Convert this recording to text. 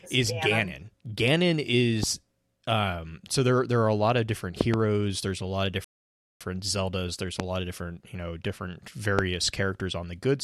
is Ganon. Ganon. Ganon is um, so there there are a lot of different heroes. There's a lot of different Zeldas. There's a lot of different you know different various characters on the good